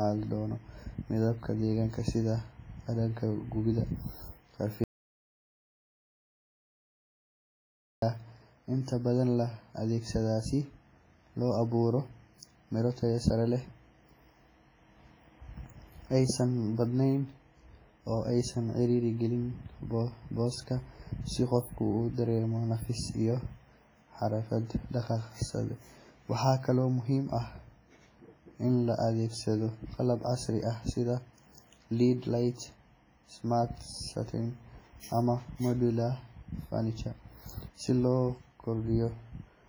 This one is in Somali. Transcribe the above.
doono. Midabada degan sida caddaanka, buniga khafiifka ayaa inta badan la adeegsadaa si loo abuuro degganaansho. Waxaa muhiim ah in alaabta la dhigo aysan badnayn oo aysan ciriiri gelin booska, si qofku u dareemo nafis iyo xorriyad dhaqdhaqaaq. Waxa kale oo muhiim ah in la adeegsado qalab casri ah sida LED lights, smart curtains, ama modular furniture si loo kordhiyo